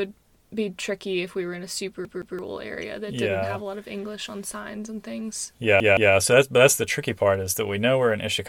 would be tricky if we were in a super rural area that didn't yeah. have a lot of English on signs and things. Yeah, so that's that's the tricky part is that we know we're in